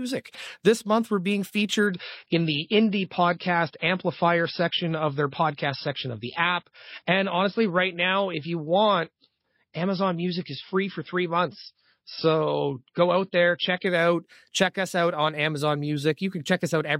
Music? This month, we're being featured in the indie podcast amplifier section of their podcast section of the app. And honestly, right now, if you want, Amazon Music is free for three months. So go out there, check it out. Check us out on Amazon Music. You can check us out